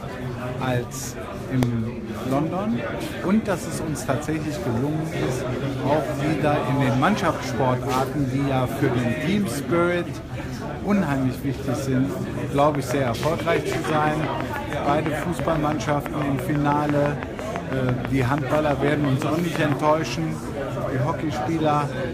als in London und dass es uns tatsächlich gelungen ist, auch wieder in den Mannschaftssportarten, die ja für den Team Spirit unheimlich wichtig sind, glaube ich, sehr erfolgreich zu sein. Beide Fußballmannschaften im Finale äh, die Handballer werden uns auch nicht enttäuschen. Die Hockeyspieler,